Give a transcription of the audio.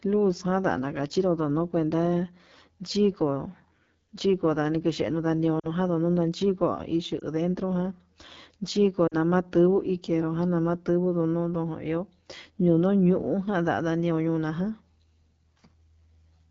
luz jan ndanakachinru nono kuenta xhiko, xhiko kukani kuxhenu ñononjan nuu ñuña xhinguo axhi ndentro ján xhiku nama tungu nichenro ján nama tundungu ike ndio ihó, ñonodujan nda'a ñiu nuna ján.